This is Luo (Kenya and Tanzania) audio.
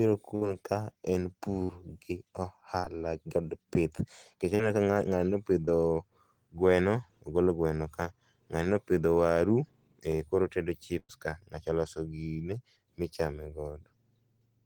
biro kuom ka en pur gi ohala kod pith. Nikech ineno kaka ng'ani nopidho gweno, ogolo gweno ka, ng'ani nopidho waru, koro otedo chips ka ng'acha oloso gine michame godo